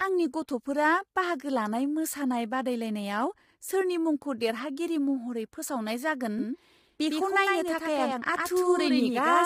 आंनि गथ'फोरा बाहागो लानाय मोसानाय बादायलायनायाव सोरनि मुंखौ देरहागिरि महरै फोसावनाय जागोन, बेखौ नायनो थाखाय आं आथुरै नेगासिनो!